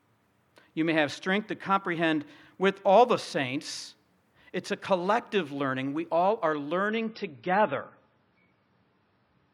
You may have strength to comprehend with all the saints. It's a collective learning. We all are learning together.